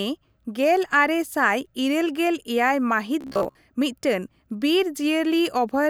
ᱜᱮᱞ ᱟᱨᱮ ᱥᱟᱭ ᱤᱨᱟᱹᱞ ᱜᱮᱞ ᱮᱭᱟᱭ ᱢᱟᱹᱦᱤᱛ ᱫᱚ ᱢᱤᱫᱴᱟᱝ ᱵᱤᱨ ᱡᱤᱭᱟᱹᱞᱤ ᱚᱵᱷᱚᱭᱟᱨᱚᱱᱱᱚ